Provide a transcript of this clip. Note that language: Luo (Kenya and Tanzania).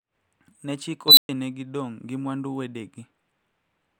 Ma chik oyienegi dong` gi mwandu wedegi